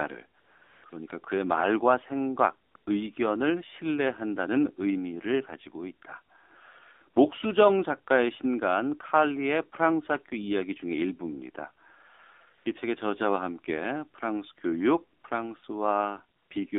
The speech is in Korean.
그러니까 그의 말과 생각, 의견을 신뢰한다는 의미를 가지고 있다. 목수정 작가의 신간 칼리의 프랑스 학교 이야기 중의 일부입니다. 이 책의 저자와 함께 프랑스 교육, 프랑스와